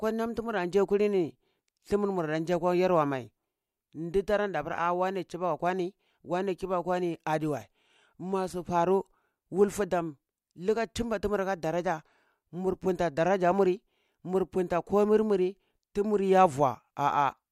nam tumura ji kulini tumurmur mura jiya kwa yerwa mai ditara de pur warie chibok akwani wane kiɓak akwa ni aduwəi masu faru wulfu dam lika tumba tumur aka daraja, mur punta darajar muri mur punta komair muri tumur iya vua ah ah